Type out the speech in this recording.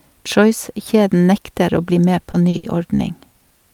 Choice-kjeden nekter å bli med på ny ordning.